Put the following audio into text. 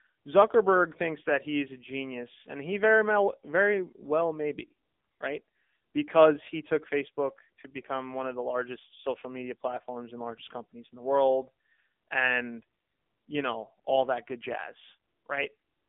Zuckerberg thinks that he's a genius, and he very well, very well may be, right? Because he took Facebook to become one of the largest social media platforms and largest companies in the world, and you know all that good jazz, right?